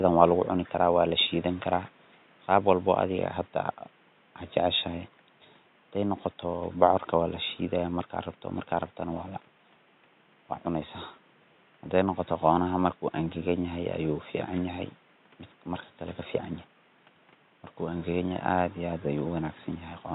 sidan waa lugu cuni karaa, waa lashiidan karaa, qab walbo oo adiga ad jeceshahay, haday noqoto bocorka waa lashiidaya marka rabtona waa cuneysa, haday noqoto qonaha marku engegan yahay ayu fican yahay uu marka kale ka fican yahay markuu anggagan yahay aad iyo aad ayu u wanaagsan yahay